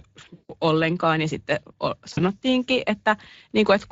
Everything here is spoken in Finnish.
kuin ollenkaan. Ja sitten sanottiinkin, että, niin kuin, että kun